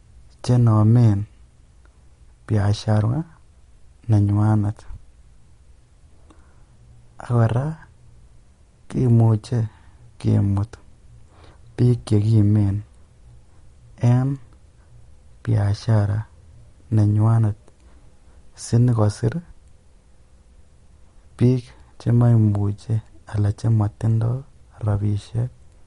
chenomen biashara nenywanet ak kora kimuche kimut biik chekimen en biashara nenywanet sinyokosir biik chemamuche alaa chemotindo rabishek,